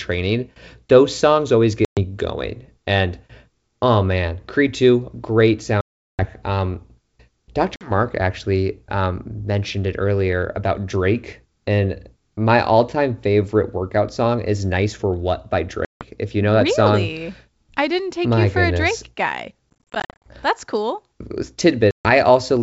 training. Those songs always get going. And oh man, Creed 2, great soundtrack. Um Dr. Mark actually um, mentioned it earlier about Drake and my all-time favorite workout song is Nice for What by Drake. If you know that really? song. I didn't take you for goodness. a Drake guy, but that's cool tidbit i also